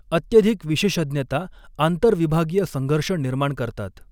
अत्यधिक विशेषज्ञता आंतर विभागीय संघर्ष निर्माण करतात.